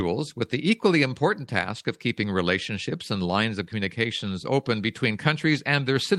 with the equally important task of keeping relationships and lines of communications open between countries and their